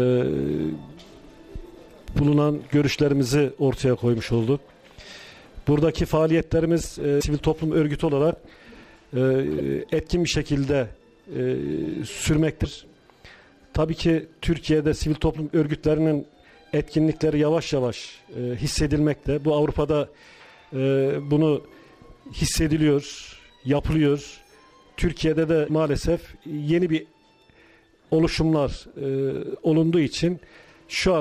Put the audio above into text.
bulunan görüşlerimizi ortaya koymuş olduk. Buradaki faaliyetlerimiz e, sivil toplum örgütü olarak e, etkin bir şekilde e, sürmektedir. Tabii ki Türkiye'de sivil toplum örgütlerinin etkinlikleri yavaş yavaş e, hissedilmekte. Bu Avrupa'da e, bunu hissediliyor, yapılıyor. Türkiye'de de maalesef yeni bir oluşumlar e, olunduğu için şu